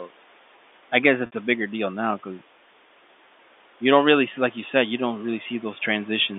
I guess it's a bigger deal now because you don't really see, like you said, you don't really see those transitions.